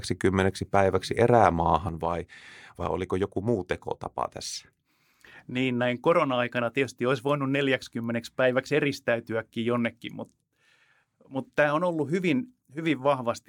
40 päiväksi erämaahan vai, vai oliko joku muu tekotapa tässä? Niin näin korona-aikana tietysti olisi voinut 40 päiväksi eristäytyäkin jonnekin, mutta, mutta tämä on ollut hyvin, hyvin vahvasti